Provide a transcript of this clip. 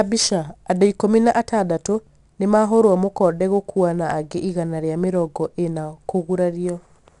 mbica, andũ ikũmi na atandatũ nĩmahũrwo mũkonde gũkũa na angĩ igana rĩa mĩrongo ĩna kũgurario